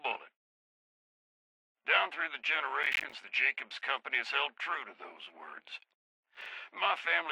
bullet. Down through the generations, the Jakobs Company has held true to those words. My family